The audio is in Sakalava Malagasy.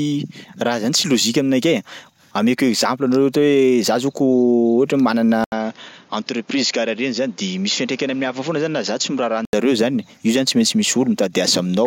raha zany tsy lôzika aminakay. Ameko exemple anareo ohatry oe za zao kô ohatra hoe manana entreprise karaha reny zany de misy fiatrainkany amy hafa foana zany na za tsy mba arahan-jareo zany, io zany tsy maintsy misy olo mitady asa aminao,